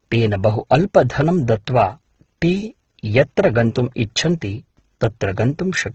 तेन बहु अल्पधनं दत्वा ते यत्र गन्तुं इच्छन्ति तत्र गन्तुं